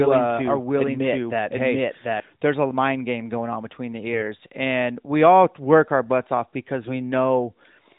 uh, are willing to admit that, hey, there's a mind game going on between the ears. And we all work our butts off because we know